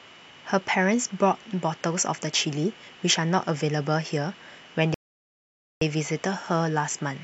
her parents brought bottles of the Chilli which are not available here when they visited her last month